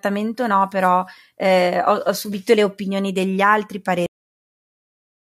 allattamento no, però eh, ho, ho subito le opinioni degli altri, i pareri